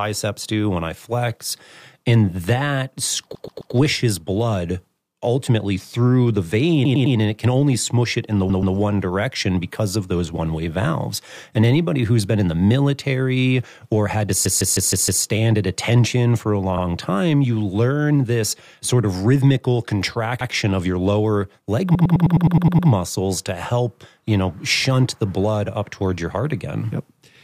biceps do when I flex. And that squishes blood ultimately through the vein and it can only smush it in the one direction because of those one way valves. And anybody who's been in the military or had to stand at attention for a long time, you learn this sort of rhythmical contraction of your lower leg muscles to help, you know, shunt the blood up towards your heart again. Yep.